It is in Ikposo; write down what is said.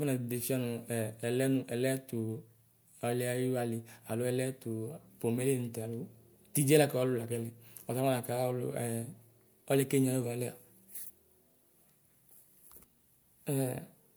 ku nedefia nu ɛlɛ ɛlɛ tuu ɔluɛ ayalu alo ɛlɛ tuu pomɛli mutɛalu. tidʒɛlakuɔlu lakɛlɛ. akafonaka ɛ ɔliɛ''kenye'' ayu''valɛɛ''.